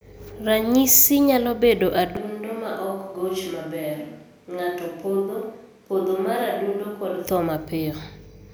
Ranyisi nyalo bedo adundo ma ok goch maber, ng'ato podho, podho mar adundo kod tho mapiyo